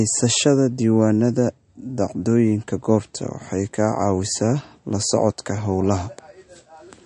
Haysashada diiwaannada dhacdooyinka goobta waxay ka caawisaa la socodka hawlaha.